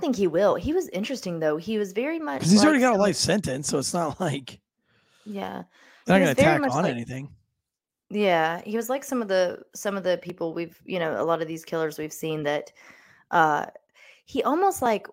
think he will. He was interesting though. He was very much because he's like already got a life sentence, so it's not like yeah, they're not going to tack on like, anything. Yeah, he was like some of the some of the people we've you know a lot of these killers we've seen that uh he almost like